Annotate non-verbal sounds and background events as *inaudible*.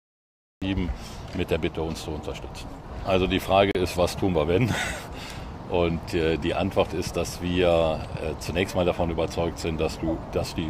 angeschrieben mit der Bitte, uns zu unterstützen. Also die Frage ist, was tun wir, wenn? *laughs* Und äh, die Antwort ist, dass wir äh, zunächst mal davon überzeugt sind, dass, du, dass die